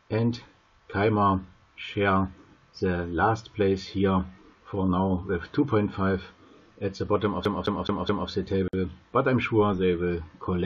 and Keymer share the last place here for now with 2.5 at the bottom of the table, but I'm sure they will